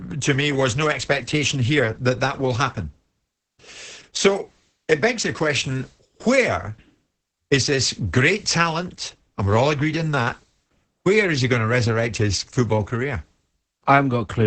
to me was no expectation here that that will happen. So it begs the question where is this great talent, and we're all agreed in that, where is he going to resurrect his football career? I haven't got a clue,